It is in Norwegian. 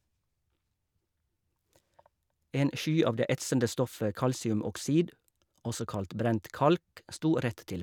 En sky av det etsende stoffet kalsiumoksid, også kalt brent kalk, sto rett til